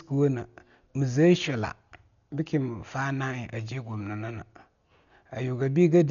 zkwene shula nke mfa na'a eig a jigumnnana a yuga